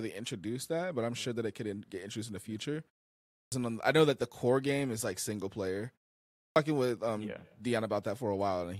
they introduce that. But I'm sure that it could in- get introduced in the future. It wasn't on. I know that the core game is like single player because talking with um yeah. Dion about that for a while, and